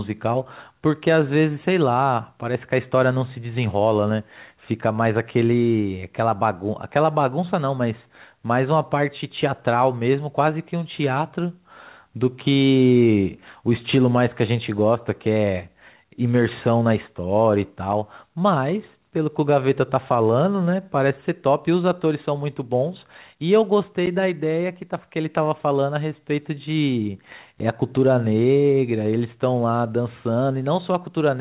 musical, porque às vezes, sei lá, parece que a história não se desenrola, né? Fica mais aquele, aquela bagunça, aquela bagunça não, mas mais uma parte teatral mesmo, quase que um teatro, do que o estilo mais que a gente gosta, que é imersão na história e tal. Mas, pelo que o Gaveta tá falando, né? Parece ser top. E os atores são muito bons. E eu gostei da ideia que, tá, que ele tava falando a respeito de é, a cultura negra. Eles estão lá dançando. E não só a cultura